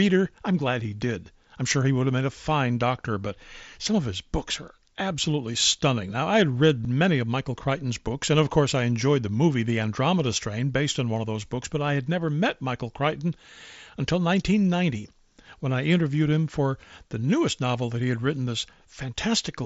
reader, I'm glad he did. I'm sure he would have made a fine doctor, but some of his books are absolutely stunning. Now, I had read many of Michael Crichton's books, and of course, I enjoyed the movie The Andromeda Strain, based on one of those books, but I had never met Michael Crichton until 1990 when I interviewed him for the newest novel that he had written, this fantastical